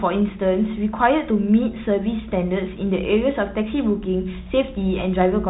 for instance required to meet service standards in the areas of taxi booking safety and driver